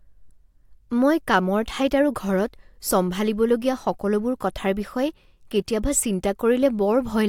মই কামৰ ঠাইত আৰু ঘৰত চম্ভালিবলগীয়া সকলোবোৰ কথাৰ বিষয়ে কেতিয়াবা চিন্তা কৰিলে বৰ ভয়